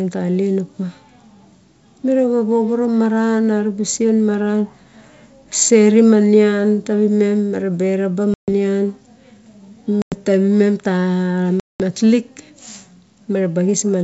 talien opa. Vovoro maran arubusren maran serim a nian tavi mem meraba eraba nian met tavi mem tamat lik meraba xis